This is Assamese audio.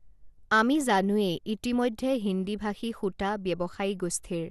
আমি জানোৱেই ইতিমধ্যে হিন্দীভাষী সূতা ব্যৱসায়ীগোষ্ঠীৰ